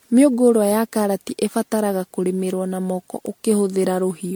Mĩũngũrwa ya karati ĩbataraga kũrĩmĩrwo na moko ũkĩhũthĩra rũhiũ